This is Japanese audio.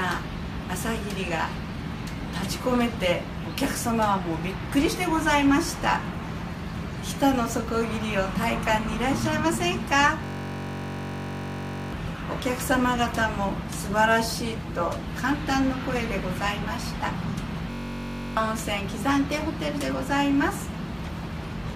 な朝霧が立ち込めてお客様はもうびっくりしてございました北の底切りを体感にいらっしゃいませんかお客様方も素晴らしいと簡単な声でございました温泉木山亭ホテルでございます